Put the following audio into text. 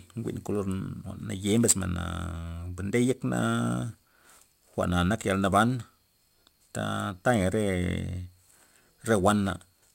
njwi'n kolor jwa'n naye mbes mena, per nde yekna jwa'na nak yal naban ta- tayea re re wana